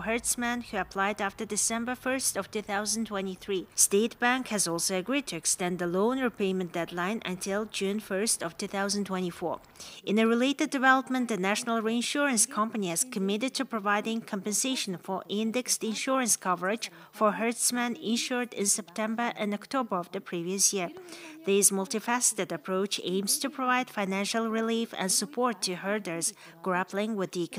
herdsmen who applied after December 1st of 2023. State Bank has also agreed to extend the loan repayment deadline until June 1st of 2024. In a related development, the National Reinsurance Company has committed to providing compensation for indexed insurance coverage for herdsmen insured in September and October of the previous year. This multifaceted approach aims to provide financial financial relief and support to herders grappling with the